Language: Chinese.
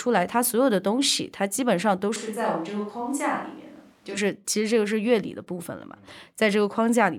出来，他所有的东西，他基本上都是在我们这个框架里面的。就是，其实这个是乐理的部分了嘛，在这个框架里